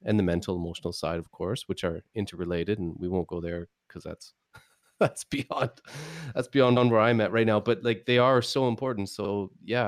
and the mental emotional side, of course, which are interrelated. And we won't go there because that's that's beyond that's beyond where I'm at right now. But like they are so important. So yeah,